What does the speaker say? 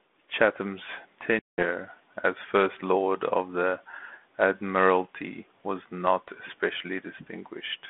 Chatham's tenure as First Lord of the Admiralty was not especially distinguished.